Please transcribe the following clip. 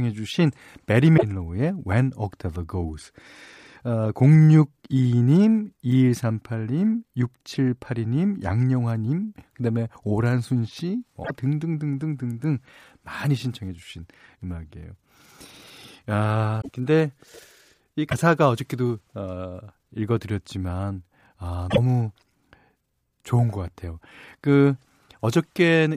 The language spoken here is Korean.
주신 베리 매닐로우의 When Octave Goes 어, 0622님, 2138님, 6782님, 양영화님, 그 다음에 오란순 씨, 어, 등등등등등등 많이 신청해 주신 음악이에요. 아, 근데 이 가사가 어저께도 어, 읽어 드렸지만 아, 너무 좋은 것 같아요. 그 어저께